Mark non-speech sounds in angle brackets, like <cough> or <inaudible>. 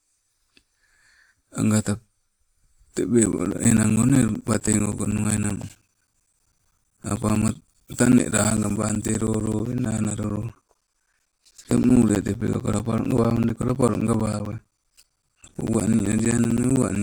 angata <unintelligible> erang one wate go konuainang, apama tane lagabang te loo lowena naloloo, teng mule te pekauka lapalo gawako teng lapalo gawawai, napo uwanialiai ka uwani